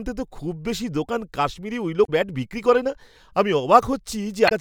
তো খুব বেশি দোকান কাশ্মীরি উইলো ব্যাট বিক্রি করে না। আমি অবাক হচ্ছি যে কাছে